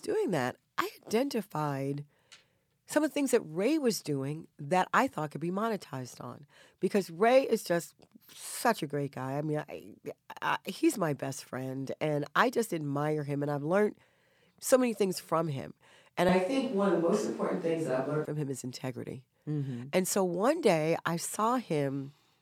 doing that, I identified some of the things that Ray was doing that I thought could be monetized on because Ray is just such a great guy. I mean, I, I, he's my best friend, and I just admire him, and I've learned so many things from him. And I think one of the most important things that I've learned from him is integrity. Mm-hmm. And so one day I saw him